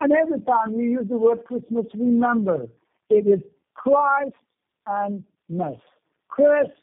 And every time you use the word Christmas, remember it is Christ and Mass. Christmas.